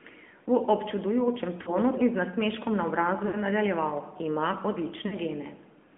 V občudujočem tonu in z nasmeškom na obrazu nadaljeval: "Ima odlične gene.